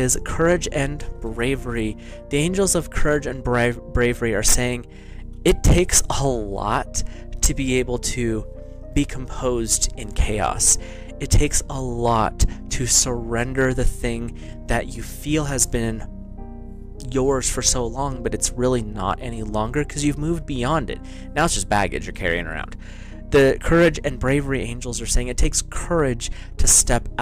courage and bravery. The angels of courage and bra bravery are saying it takes a lot to be able to be composed in chaos. It takes a lot to surrender the thing that you feel has been yours for so long, but it's really not any longer because you've moved beyond it. Now it's just baggage you're carrying around the courage and bravery angels are saying it takes courage to step